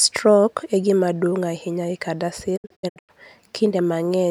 Stroke e gima duong ' ahinya e CADASIL kendo kinde mang'eny